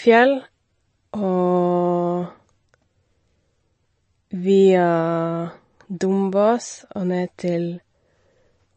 Dovrefjell og via Dombås, og ned til